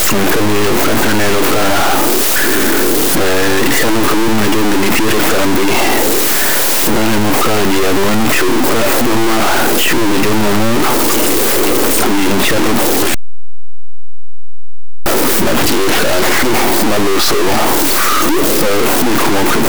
Kang'iyo ka taneno ka, chalo kagima jogi nitiere e kambi kendo aneno ka jii ang'wen ochung' ka joma chwo gi joma mon matiye kambi maloso gik moko e